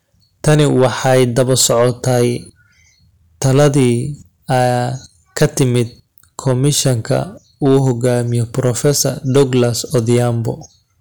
Tani waxay daba socotay taladii ka timid komishanka uu hogaamiyo Prof. Douglas Odhiambo